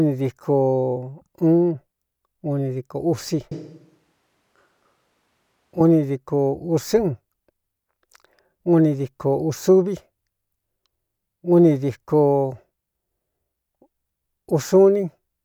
uni diko ūún uni dikō usí uni diko usɨ́n uni diko ūsuví uni diíko usu iní